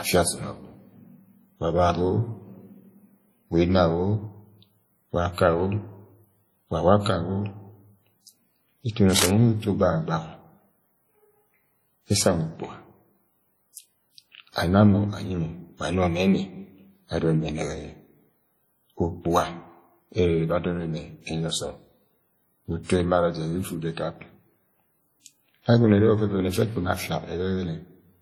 afi asọm abọ wa babo-o-wa inna wo-wa aka wo wa waka awo etoni ọsọm we unung uto gbahagbaha ye esangokpuga ana mọ anyi mọ ma nọ nẹni adọm me-enegẹyẹ okpuga, ẹrẹ ẹna adọn ọnnẹ ẹnyi ọsọm utu emara jẹ yẹ ifu jẹ kakung me angọnọ are ovẹvẹn ẹfẹ ekpem afia ẹbẹbẹnẹ.